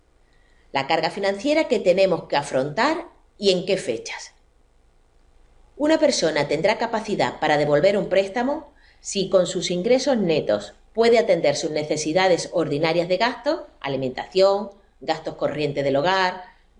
La carga financiera que tenemos que afrontar y en qué fechas. Una persona tendrá capacidad para devolver un préstamo si con sus ingresos netos puede atender sus necesidades ordinarias de gasto, alimentación, gastos corrientes del hogar,